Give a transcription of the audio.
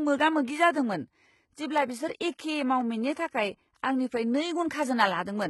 मोगा मोगि जादोंमोन, जेब्ला बिसोर एखे मावमिननि थाखाय आंनिफ्राय नैगुन खाजोना लादोंमोन।